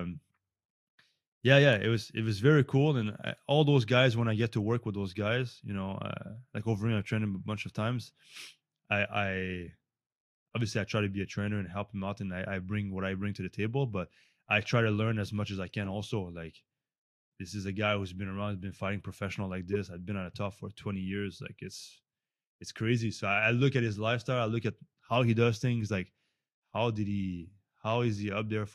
yeah, yeah, it was it was very cool, and I, uh, all those guys. When I get to work with those guys, you know, uh, like Overeem, I have trained him a bunch of times. I, I obviously I try to be a trainer and help him out, and I, I bring what I bring to the table, but I try to learn as much as I can. Also, like this is a guy who's been around, been fighting professional like this. I've been on the top for 20 years. Like it's it's crazy. So I, I, look at his lifestyle, I look at how he does things, like how did he how is he up there for